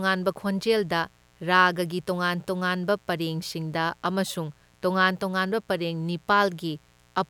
ꯇꯣꯉꯥꯟꯕ ꯈꯣꯟꯖꯦꯜꯗ, ꯔꯥꯒꯒꯤ ꯇꯣꯉꯥꯟ ꯇꯣꯉꯥꯟꯕ ꯄꯔꯦꯡꯁꯤꯡꯗ ꯑꯃꯁꯨꯡ ꯇꯣꯉꯥꯟ ꯇꯣꯉꯥꯟꯕ ꯄꯔꯦꯡ ꯅꯤꯄꯥꯜꯒꯤ